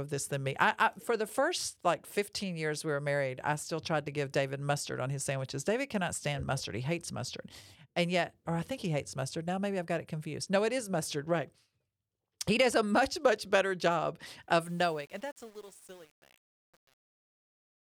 of this than me. I, I, for the first like 15 years we were married, I still tried to give David mustard on his sandwiches. David cannot stand mustard; he hates mustard, and yet, or I think he hates mustard now. Maybe I've got it confused. No, it is mustard, right? He does a much much better job of knowing, and that's a little silly thing to know. But you know what?